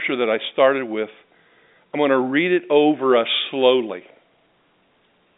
that I started with. I'm going to read it over us slowly.